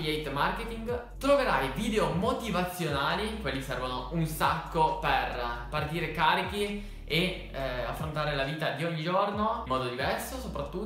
l'affiliate marketing, troverai video motivazionali, quelli servono un sacco per partire carichi e eh, affrontare la vita di ogni giorno in modo diverso soprattutto